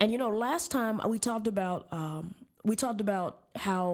And you know, last time we talked about um, we talked about how